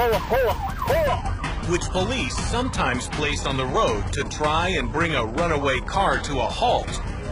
them, pull them, pull them. Which police sometimes place on the road to try and bring a runaway car to a halt